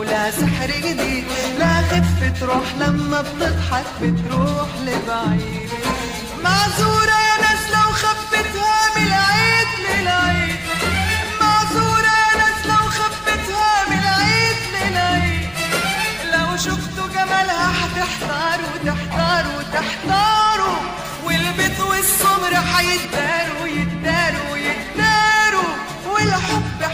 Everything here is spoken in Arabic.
ولا سحر جديد لا خف بتروح لما بتضحك بتروح لبعيد معذورة تحتاروا تحتاروا تحتاروا والبيض والسمر حيداروا يتداروا يتداروا والحب